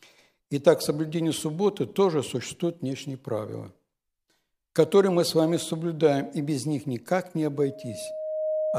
Итак, соблюдение субботы тоже существуют внешние правила, которые мы с вами соблюдаем, и без них никак не обойтись.